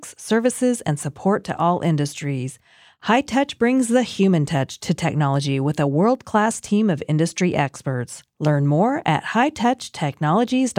services, and support to all industries. High Touch brings the human touch to technology with a world class team of industry experts. Learn more at hightouchtechnologies.com.